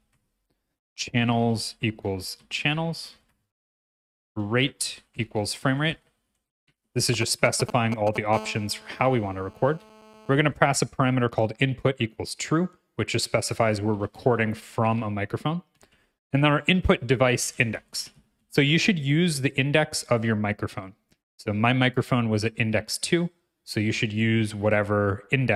channels equals channels, rate equals frame rate. This is just specifying all the options for how we want to record. We're going to pass a parameter called input equals true, which just specifies we're recording from a microphone. And then our input device index. So you should use the index of your microphone. So my microphone was at index two. So you should use whatever